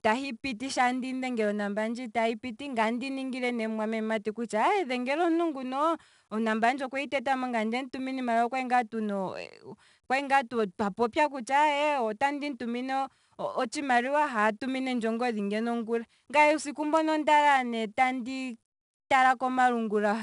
taandi mudhengele itahi piti okwali ehi teta mo, ngaye andi ningile omumwameme mati kutya aye dhengela omuntu nguno ngaye ongodhi handje itahi piti ngaye ondemu tumina iimaliwa, kwali ngaa twa popya kutya aye, otandi mutumine otshimaliwa he atuminendje ongodhi ngeno ngula, ngaye uusiku mbono onda lala ne tandi tala komalungula,